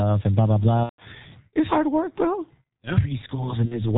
stuff and blah, blah, blah. It's hard work, bro yeah. preschools and